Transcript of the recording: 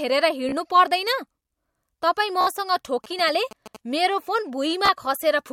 हेरेर हिँड्नुपर्दैन? तपाईँ मसँग ठोक्किनाले मेरो फोन भुइँमा खसेर